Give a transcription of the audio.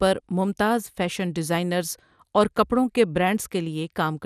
پر ممتاز fashion designers اور کپڑوں کے برانڈز کے لیے کام